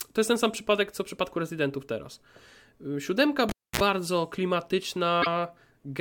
to jest ten sam przypadek, co w przypadku Residentów teraz. Siódemka bardzo klimatyczna,